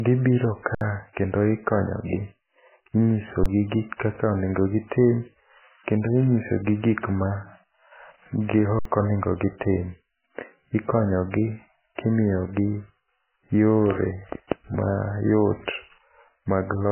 gibiro ka kendo ikonyogi. Inyisogi kaka onego gitim, kendo inyisogi gi gik ma gi okonego gitim. Ikonyogi kimiyogi yore ma yot mag